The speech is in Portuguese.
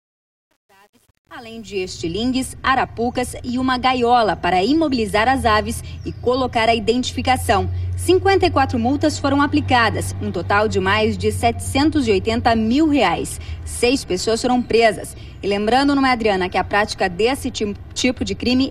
300 aves, além de estilingues, arapucas e uma gaiola para imobilizar as aves e colocar a identificação. 54 multas foram aplicadas, um total de mais de 780 mil reais. Seis pessoas foram presas. E lembrando, não é, Adriana, que a prática desse tipo de crime